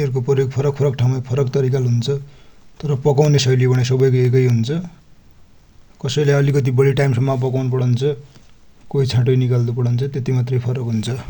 को प्रयोग फरक फरक ठाउ माइ फरक फरक तरिका ले हुन्छ तर पकौने सैलि भन्या सबै को एकै हुछ । कसैलाइ अलि बडी टाइम सम्म पकौनु परन्छ कसै लाइ छिटो निकल्दु परन्छ। तेति मात्रै फरक हुन्छ